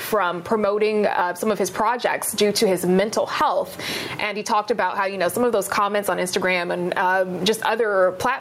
from promoting uh, some of his projects due to his mental health. And he talked about how, you know, some of those comments on Instagram and um, just other